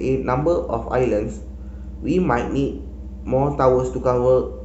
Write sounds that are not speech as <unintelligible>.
the <unintelligible> number of islands we might need more towers to cover